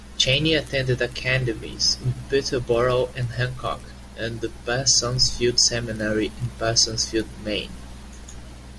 Cheney attended academies in Peterborough and Hancock and the Parsonsfield Seminary in Parsonsfield, Maine.